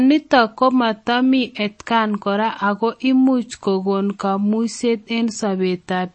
Mionitok komatamii atakaan koraa ako imuch kokon kamuiset eng sobeetap